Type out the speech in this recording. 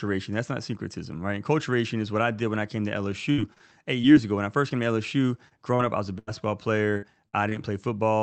That's not syncretism, right? Enculturation is what I did when I came to LSU eight years ago. When I first came to LSU, growing up, I was a basketball player. I didn't play football.